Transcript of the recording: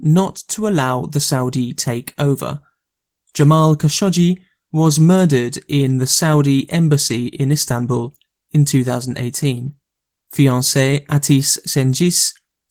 not to allow the Saudi takeover. Jamal Khashoggi was murdered in the Saudi embassy in Istanbul in 2018. Fiance Hatice Cengiz